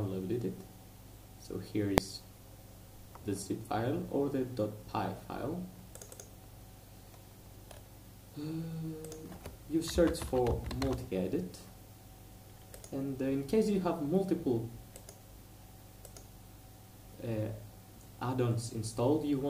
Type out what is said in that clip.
downloaded it so here is the zip file or the .py file uh, you search for multi-edit and uh, in case you have multiple uh, add-ons installed you